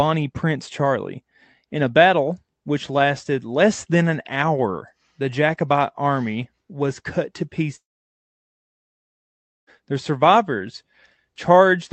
Bonnie Prince Charlie. In a battle which lasted less than an hour, the Jacobite army was cut to pieces The survivors charged the